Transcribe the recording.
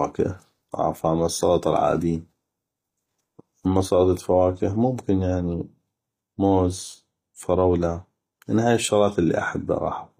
فواكه اعغف اعمل السلطه العادي اما سلطه فواكه ممكن يعني